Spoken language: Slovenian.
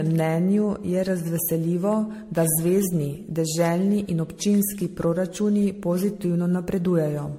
mnenju je razveseljivo, da zvezni, deželni in občinski proračuni pozitivno napredujejo.